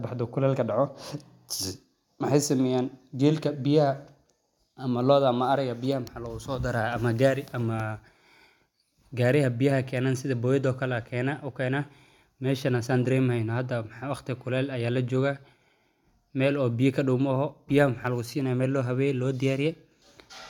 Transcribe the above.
gaari ayaa ukeena biyaha meesha waqti kuleel ayaa lajoogaa hal